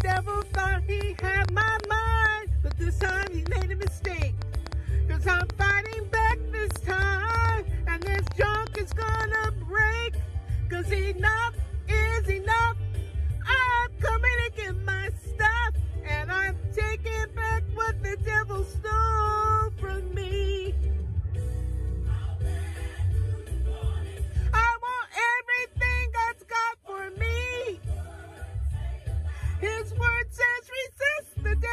devil thought he had my mind, but this time he made a mistake. the